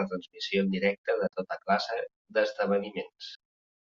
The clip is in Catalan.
retransmissió en directe de tota classe d'esdeveniments.